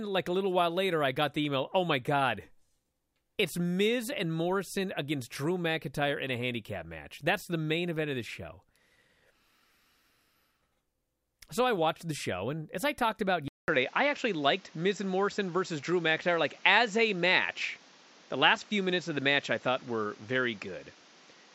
like a little while later, I got the email, Oh my God, it's Miz and Morrison against Drew McIntyre in a handicap match. That's the main event of the show. So I watched the show, and as I talked about yesterday, I actually liked Miz and Morrison versus Drew McIntyre, like as a match. The last few minutes of the match I thought were very good.